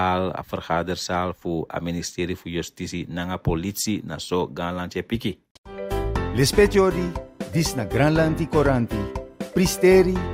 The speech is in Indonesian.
sal afrhader sal fu a ministeri fu justisi nanga polisi na so ganlanche piki. Lispet jodi Δύσκα, η Κόραντι, πριστέρι, Πριστέρη, η